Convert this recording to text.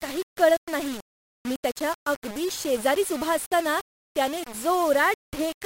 काही कळत नाही. मी त्याच्या अगदी शेजारीच उभा असताना त्याने जोरात ढेकर